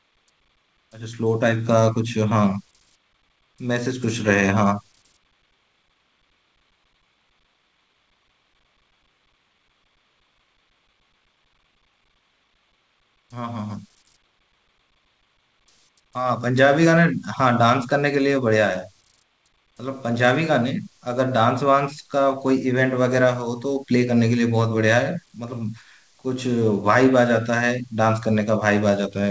अच्छा slow type का कुछ हाँ मैसेज कुछ रहे हाँ हाँ हाँ हाँ हाँ पंजाबी गाने हाँ डांस करने के लिए बढ़िया है मतलब पंजाबी गाने अगर डांस वांस का कोई इवेंट वगैरह हो तो प्ले करने के लिए बहुत बढ़िया है मतलब कुछ वाइब आ जाता है डांस करने का वाइब आ जाता